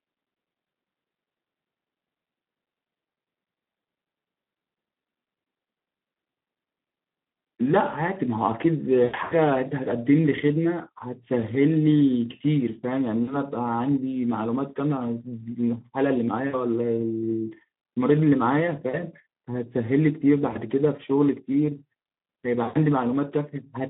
لا عادي ما هو اكيد حاجه انت هتقدم لي خدمه هتسهل لي كتير فاهم يعني ابقى عندي معلومات كامله عن الحاله اللي معايا ولا المريض اللي معايا فاهم هتسهل لي كتير بعد كده في شغل كتير هيبقى عندي معلومات كافيه